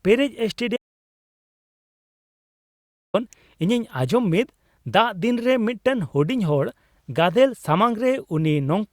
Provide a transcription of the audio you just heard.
ᱯᱮᱨᱮᱡ ᱥᱴᱮᱰᱤᱭᱟᱢ ᱡᱚᱠᱷᱚᱱ ᱤᱧᱤᱧ ᱟᱸᱡᱚᱢ ᱢᱤᱫ ᱫᱟᱜ ᱫᱤᱱ ᱨᱮ ᱢᱤᱫᱴᱮᱱ ᱦᱩᱰᱤᱧ ᱦᱚᱲ ᱜᱟᱫᱮᱞ ᱥᱟᱢᱟᱝᱨᱮ ᱩᱱᱤ ᱱᱚᱝᱠᱟᱭ